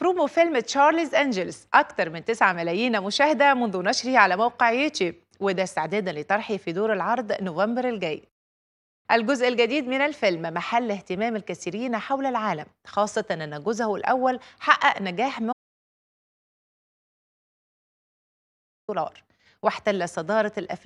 برومو فيلم تشارلز أنجلز أكثر من 9 ملايين مشاهدة منذ نشره على موقع يوتيوب وده استعدادا لطرحه في دور العرض نوفمبر الجاي الجزء الجديد من الفيلم محل اهتمام الكثيرين حول العالم خاصة أن جزءه الأول حقق نجاح مذهل دولار واحتل صدارة الأفلام